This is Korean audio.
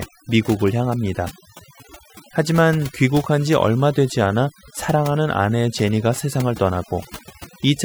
미국을 향합니다. 하지만 귀국한 지 얼마 되지 않아 사랑하는 아내 제니가 세상을 떠나고 2차